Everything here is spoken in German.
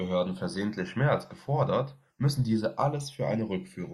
Behörden versehentlich mehr als gefordert, müssen diese alles für eine Rückführung